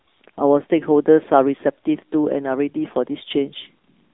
our stakeholders are receptive to and are ready for this change